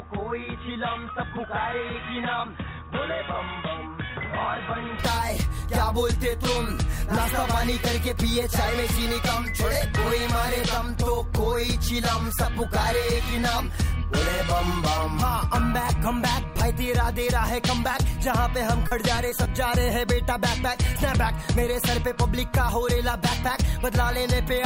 कोई चिलम सब पुकारे एक ही नाम बोले बम और बनता है क्या बोलते तुम नाश्ता पानी करके पिए चाय में चीनी कम छोड़े कोई मारे दम तो कोई चिलम सब पुकारे एक ही नाम बोले बम बम हाँ बैक हम बैक भाई तेरा दे रहा है कम बैक जहाँ पे हम खड़ जा रहे सब जा रहे हैं बेटा बैक बैक स्नैप बैक मेरे सर पे पब्लिक का हो रेला बैक बैक बदला लेने पे